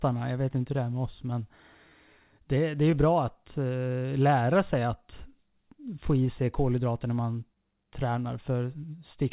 Jag vet inte hur det är med oss men det, det är bra att eh, lära sig att få i sig kolhydrater när man tränar. För sticker